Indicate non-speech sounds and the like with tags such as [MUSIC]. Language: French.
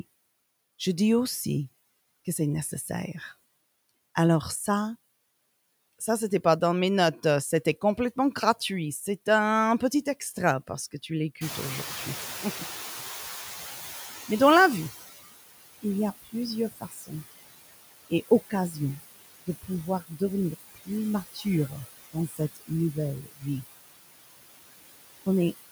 je dis aussi que c'est nécessaire. Alors ça, ça, c'était pas dans mes notes. C'était complètement gratuit. C'est un petit extra parce que tu l'écoutes aujourd'hui. [LAUGHS] Mais dans la vie, il y a plusieurs façons et occasions de pouvoir devenir plus mature dans cette nouvelle vie. On est,